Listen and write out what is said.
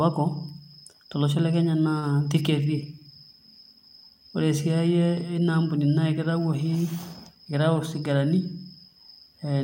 Tobacco tolosho le Kenya naa Thika etii ore esiai ina ampuni naa kitau oshi kitau isigarani,